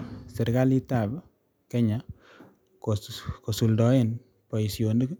serikalitab Kenya kosuldoen boisyonik